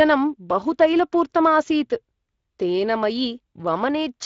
बहु तैलपूर्तम् आसीत्, तेन मयि वमनेच्छा